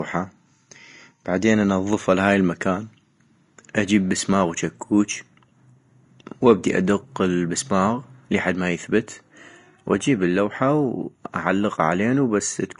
اللوحة - بعدين انظفا لهاي المكان- اجيب بسماغ وجكوج ، وابدي ادق البسماغ لي حد ما يثبت، واجيب اللوحة واعلقا علينو بس تكون